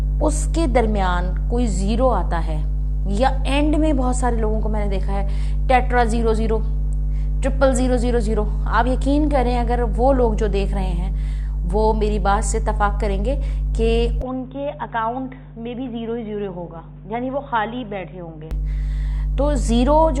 उसके दरमियान कोई ज़ीरो आता है या एंड में बहुत सारे लोगों को मैंने देखा है tetra zero zero triple zero zero zero आप यकीन करें अगर वो लोग जो देख रहे हैं वो मेरी बात से तफाक करेंगे कि उनके अकाउंट में भी ज़ीरो ही ज़ीरो होगा यानी वो खाली बैठे होंगे तो ज़ीरो जो